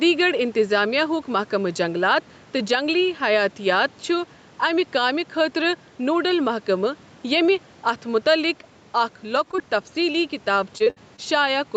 گَڑھ اِنتِظامیہ ہُك مَحکمٕہ جنٛگلات تہٕ جنٛگلی حَیٲتیات چُھ اَمہِ کامہِ خٲطرٕ نوڈل محکمہٕ، ییٚمہِ اَتھ مُتعلِق اَکھ لۄکُٹ تفصیٖلی کِتابچہِ شایع